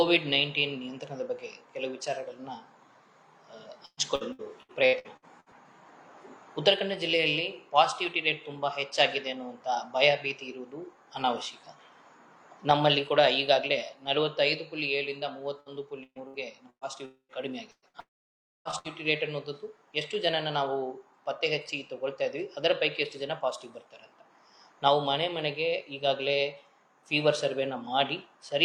Covid nineteen ನಿಯಂತ್ರಣದ ಬಗ್ಗೆ ಕೆಲವು ವಿಚಾರಗಳನ್ನು ಹಂಚಿಕೊಳ್ಳಲು ಈ ಪ್ರಯತ್ನ ಉತ್ತರ ಕನ್ನಡ ಜಿಲ್ಲೆಯಲ್ಲಿ ಪಾಸಿಟಿವಿಟಿ ರೇಟ್ ತುಂಬ ಹೆಚ್ಚಾಗಿದೆ ಅನ್ನುವಂಥ ಭಯ ಭೀತಿ ಇರುವುದು ಅನಾವಶ್ಯಕ ನಮ್ಮಲ್ಲಿ ಕೂಡ ಈಗಾಗಲೇ ನಲವತ್ತೈದು ಪುಲ್ಲಿ ಏಳಿಂದ ಮೂವತ್ತೊಂದು ಪುಲ್ಲಿ ಮೂರಿಗೆ ನಮ್ಮ ಪಾಸಿಟಿವಿಟಿ ಕಡಿಮೆ ಆಗಿದೆ ಪಾಸಿಟಿವಿಟಿ ರೇಟ್ ಅನ್ನೋದು ಎಷ್ಟು ಜನನ ನಾವು ಪತ್ತೆ ಹಚ್ಚಿ ತಗೊಳ್ತಾ ಇದ್ದೀವಿ ಅದರ ಪೈಕಿ ಎಷ್ಟು ಜನ ಪಾಸಿಟಿವ್ ಬರ್ತಾರೆ ನಾವು ಮನೆ ಮನೆಗೆ ಈಗಾಗಲೇ ಫೀವರ್ ಸರ್ವೆನ ಮಾಡಿ